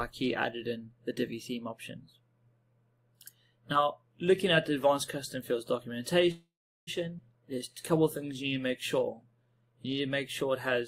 key added in the Divi theme options. Now, looking at the advanced custom fields documentation, there's a couple of things you need to make sure. You need to make sure it has